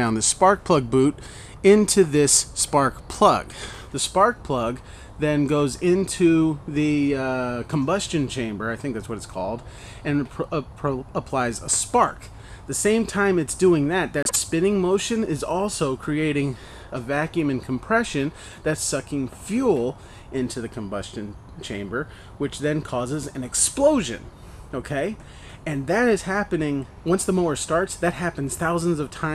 down the spark plug boot into this spark plug. The spark plug then goes into the uh, combustion chamber, I think that's what it's called, and pr- uh, applies a spark. The same time it's doing that, that spinning motion is also creating a vacuum and compression that's sucking fuel into the combustion chamber, which then causes an explosion. Okay? And that is happening once the mower starts, that happens thousands of